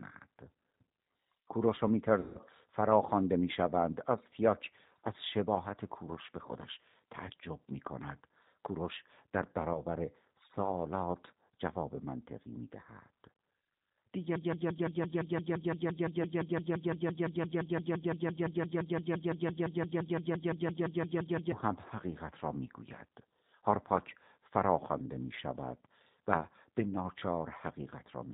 کند کوروش و میترداد فراخوانده میشوند می آستیاک از شباهت کوروش به خودش تعجب می کند کوروش در برابر سالات جواب منطقی می دهد دیگر هم حقیقت را می گوید هارپاک فراخوانده می شود و به ناچار حقیقت را می